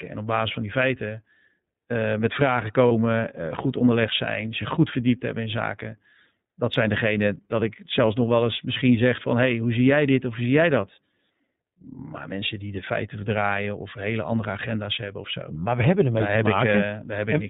En op basis van die feiten eh, met vragen komen, goed onderlegd zijn, zich goed verdiept hebben in zaken. Dat zijn degenen dat ik zelfs nog wel eens misschien zeg van, hey, hoe zie jij dit of hoe zie jij dat? Maar mensen die de feiten verdraaien of hele andere agenda's hebben of zo. Maar we hebben ermee te maken. Eh, daar heb ik niks